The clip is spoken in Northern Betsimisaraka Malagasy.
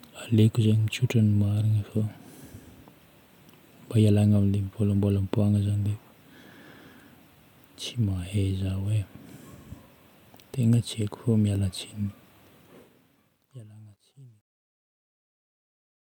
Aleoko zagny mitsotra ny marina mba hialagna amin'ilay mivôlambôlam-poagna zagny dia tsy mahay zaho e. Tegna tsy haiko fô miala tsiny. Ialagna tsiny.